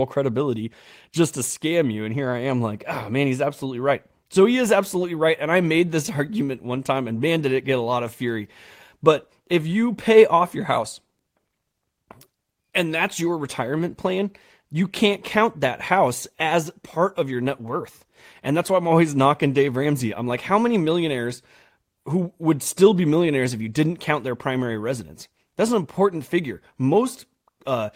credibility just to scam you and here I am like, ah, oh, man, he's absolutely right. So he is absolutely right. And I made this argument one time, and man, did it get a lot of fury. But if you pay off your house and that's your retirement plan, you can't count that house as part of your net worth. And that's why I'm always knocking Dave Ramsey. I'm like, how many millionaires who would still be millionaires if you didn't count their primary residence? That's an important figure. Most uh,